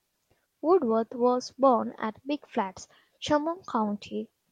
Woodworth was born at Big Flats, Chemung County,